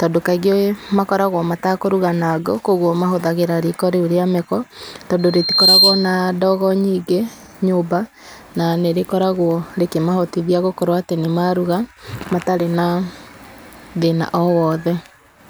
tondũ kaingĩ makoragwo matakũruga na ngũ, kũguo mahũthagĩra riko rĩu rĩa meko, tondũ rĩtikoragwo na ndogo nyingĩ nyũmba, na nĩ rĩkoragwo rĩkĩmahotithia gũkorwo atĩ nĩ maruga, matarĩ na thĩna o wothe.